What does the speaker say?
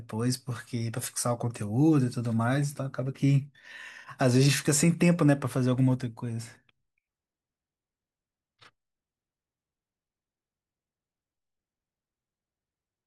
depois, porque para fixar o conteúdo e tudo mais, então acaba que. Às vezes a gente fica sem tempo, né, pra fazer alguma outra coisa.